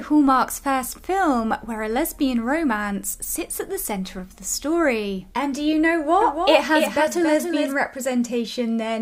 Hallmark's first film where a lesbian romance sits at the centre of the story. And do you know what? It has better lesbian representation than